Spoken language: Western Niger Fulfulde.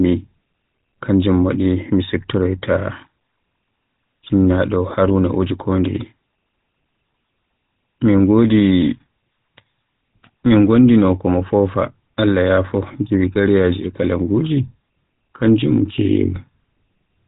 kanjum wadi mi siftoroyta kinnaɗo Haruna Uji kondeye, min godi no ko mo fofaa, Allah yafo. Gimi Gareyaaji e kalangu kanjum ke